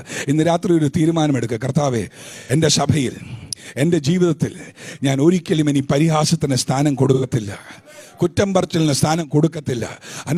ഇന്ന് രാത്രി ഒരു തീരുമാനമെടുക്കുക കർത്താവേ എൻ്റെ സഭയിൽ എൻ്റെ ജീവിതത്തിൽ ഞാൻ ഒരിക്കലും ഇനി പരിഹാസത്തിന് സ്ഥാനം കൊടുക്കത്തില്ല കുറ്റം പറച്ചിലിന് സ്ഥാനം കൊടുക്കത്തില്ല